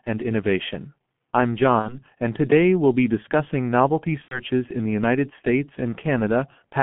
and innovation. I'm John, and today we'll be discussing novelty searches in the United States and Canada,